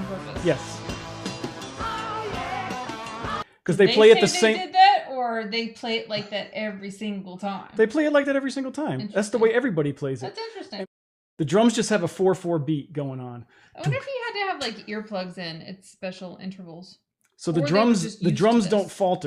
purpose? Yes. Oh, because they, they, play at the same or they play it like that every single time. They play it like that every single time. That's the way everybody plays it. That's interesting. the drums just have a 4 4 beat going on. I wonder if you had to have like earplugs in at special intervals. So the or drums the drums don't falter.